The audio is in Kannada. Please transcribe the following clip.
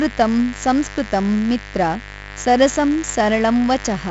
ಅಮೃತಮ್ ಸಂಸ್ಕೃತಮ್ ಮಿತ್ರ, ಸರಸಮ್ ಸರಳಮ್ ವಚಃ